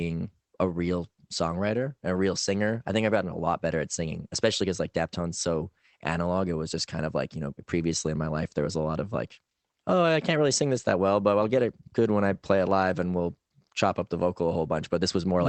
being a real songwriter and a real singer. I think I've gotten a lot better at singing, especially because like Daptone's so analog. It was just kind of like, you know, previously in my life, there was a lot of like, oh, I can't really sing this that well, but I'll get it good when I play it live and we'll chop up the vocal a whole bunch, but this was more